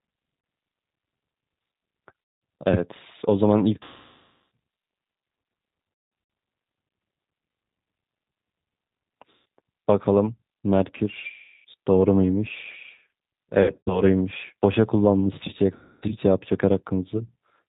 Evet, o zaman ilk Bakalım Merkür doğru muymuş? Evet doğruymuş. Boşa kullandınız çift, cevap- çift cevap joker hakkınızı.